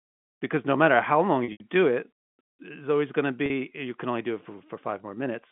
because no matter how long you do it there's always going to be you can only do it for, for five more minutes